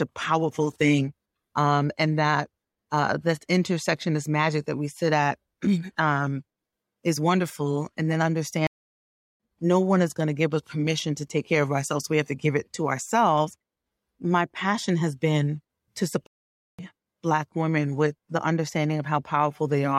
a powerful thing, um, and that uh, this intersection, this magic that we sit at, um, is wonderful. And then understanding no one is going to give us permission to take care of ourselves. We have to give it to ourselves. My passion has been to supply Black women with the understanding of how powerful they